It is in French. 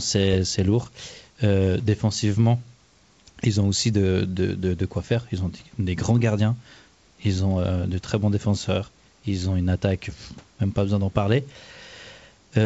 c'est lourd. Euh, défensivement, ils ont aussi de, quoi faire. Ils ont des grands gardiens. Ils ont euh, de très bons défenseurs. Ils ont une attaque, même pas besoin d'en parler.